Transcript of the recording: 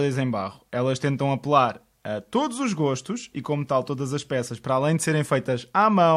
em barro. Elas tentam apelar a todos os gostos e, como tal, todas as peças, para além de serem feitas à mão,